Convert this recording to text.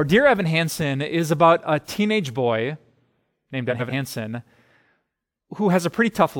Dear Evan Hansen is about a teenage boy named Evan Hansen who has a pretty tough